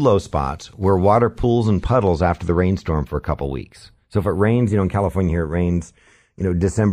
low spots where water pools and puddles after the rainstorm for a couple weeks. So if it rains, you know, in California here it rains, you know, December,